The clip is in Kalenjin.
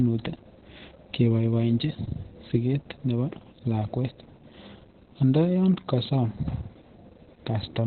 keboiboechi siget nebo lakwet anda yon kosom customa